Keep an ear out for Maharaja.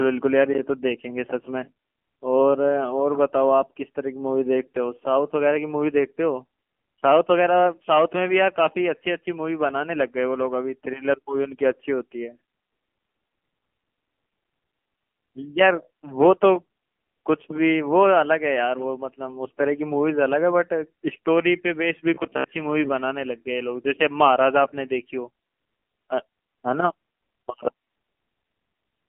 बिल्कुल यार ये तो देखेंगे सच में और और बताओ आप किस तरह की मूवी देखते हो साउथ वगैरह की मूवी देखते हो साउथ वगैरह साउथ में भी यार काफी अच्छी अच्छी मूवी बनाने लग गए वो लोग अभी थ्रिलर मूवी उनकी अच्छी होती है यार वो तो कुछ भी वो अलग है यार वो मतलब उस तरह की मूवीज अलग है बट स्टोरी पे बेस भी कुछ अच्छी मूवी बनाने लग गए लोग जैसे महाराजा आपने देखी हो अ- है ना महाराज-